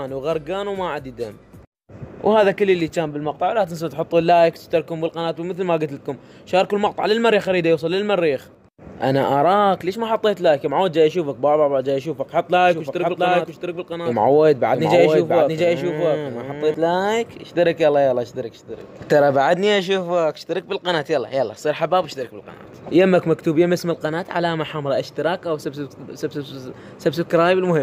وغرقان وما عندي دم وهذا كل اللي كان بالمقطع لا تنسوا تحطوا لايك تشتركون بالقناه ومثل ما قلت لكم شاركوا المقطع للمريخ اريده يوصل للمريخ انا اراك ليش ما حطيت لايك معود جاي اشوفك بابا جاي اشوفك حط لايك واشترك بالقناه يوم عود بعدني جاي اشوفك آه، ما حطيت لايك اشترك يلا يلا اشترك اشترك ترى بعدني اشوفك اشترك بالقناه يلا يلا صير حباب اشترك بالقناه يمك مكتوب يم اسم القناه علامه حمراء اشتراك او سبسكرايب المهم